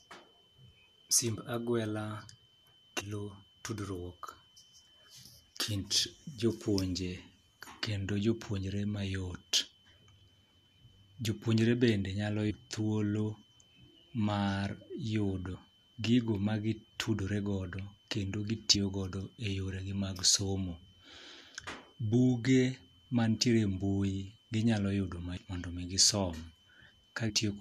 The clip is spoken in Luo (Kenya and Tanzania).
Simb agwela kelo tudruok kind jopuonje kendo jopuonjre mayot. Jopuonjre bende nyalo thuolo mar yudo gigo magi tudore godo kendo gi tiyo godo eyoregi mag somo. Buge mantiere embui gi nyalo yudo mondo mi gisom ka tiyo